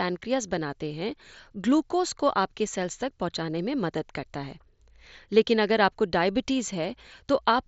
pancreas बनाते हैं glucose को आपके सेल्स तक पहुंचाने में मदद करता है लेकिन अगर आपको डायबिटीज़ है तो आपका